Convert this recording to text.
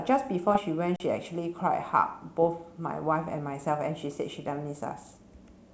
just before she went she actually cried hugged both my wife and myself and she said she'd miss us